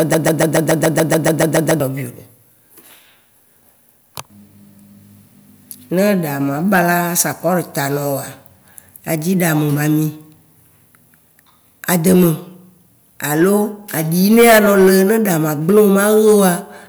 sɔ vui. Né, éɖa ma bala, sakɔ̃ lé ta na woa, a dzi ɖamé ma mi a dé mè. Alo aɖi yé anɔ lé nè ɖa ma gblé mayé woa,